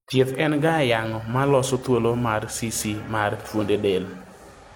thieth en ga yang'o ma loso thuolo mar sisi mar fuonde del